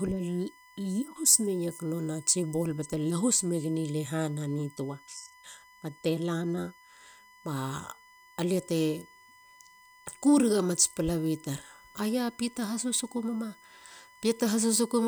hula lahus neieg nonatsi bol bate laahus megen i lehanantoa. bate lana ba. a lia te ku rega mats palabi tar. aya. pita hasusukumuma. piata hasusuku